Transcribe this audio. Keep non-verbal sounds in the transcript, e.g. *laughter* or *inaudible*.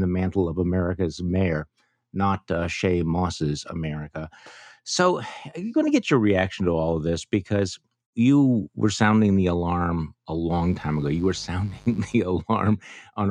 the mantle of America's mayor, not uh, Shaye Moss's America. So you're going to get your reaction to all of this because you were sounding the alarm a long time ago. You were *laughs* sounding the alarm on